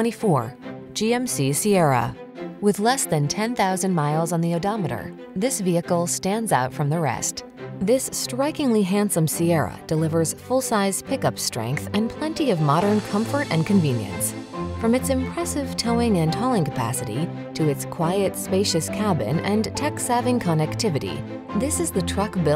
GMC Sierra. With less than 10,000 miles on the odometer, this vehicle stands out from the rest. This strikingly handsome Sierra delivers full-size pickup strength and plenty of modern comfort and convenience. From its impressive towing and hauling capacity to its quiet, spacious cabin and tech-savvy connectivity, this is the truck